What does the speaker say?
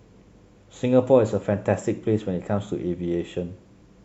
Singapore is a fantastic place when it comes to aviation